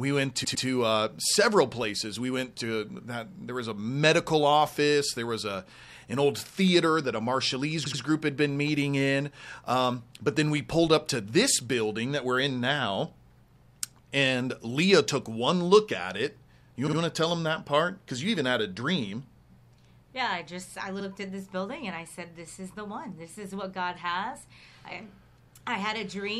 We went to uh, several places. We went to that. There was a medical office. There was a an old theater that a Marshallese group had been meeting in. Um, but then we pulled up to this building that we're in now, and Leah took one look at it. You want to tell him that part? Because you even had a dream. Yeah, I just I looked at this building and I said, "This is the one. This is what God has." I, I had a dream